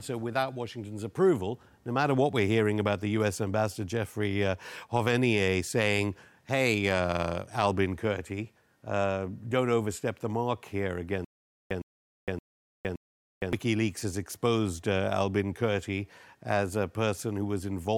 so without Washington's approval, no matter what we're hearing about the US Ambassador Jeffrey uh, Hovenier saying, hey, uh, Albin Kurti, uh, don't overstep the mark here against WikiLeaks has exposed uh, Albin Kurti as a person who was involved